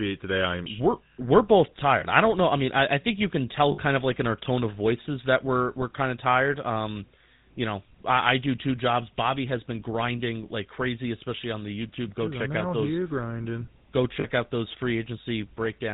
today. I'm we're we're both tired. I don't know. I mean, I, I think you can tell kind of like in our tone of voices that we're we're kind of tired. Um, you know, I, I, do two jobs. Bobby has been grinding like crazy, especially on the YouTube. Go check out those grinding go check out those free agency breakdowns.